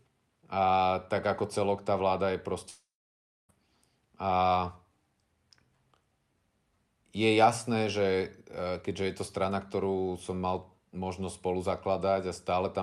a tak ako celok tá vláda je proste A je jasné, že e, keďže je to strana, ktorú som mal možnosť spolu zakladať a stále tam